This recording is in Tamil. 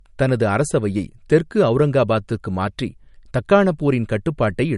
தனது அரசவையை தெற்கு அவுரங்காபாத்துக்கு மாற்றி, தக்காணப் போரின் கட்டுப்பாட்டை